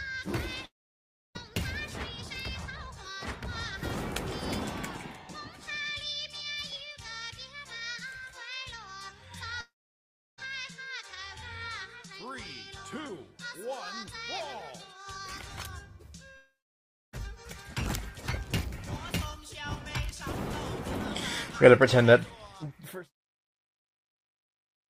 毛风干阿块罗红塔水深好 gonna pretend that first team didn't happen.